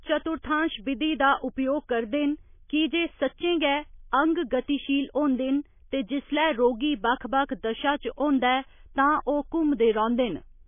चतुर्थांश बिधि दा उपयोग करदे न की जे सच्चें गै, अंग गतिशील होंदे न ते जिसलै रोगी बक्ख बक्ख दशा च होंदा ऐ तां ओह्‌‌ घुमदे रौंह्‌‌‌दे न।